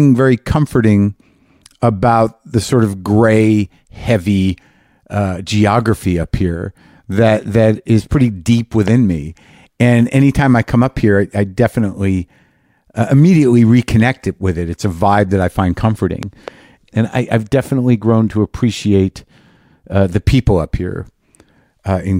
very comforting about the sort of gray, heavy uh, geography up here that that is pretty deep within me. And anytime I come up here, I, I definitely uh, immediately reconnect it with it. It's a vibe that I find comforting, and I, have definitely grown to appreciate uh, the people up here uh, in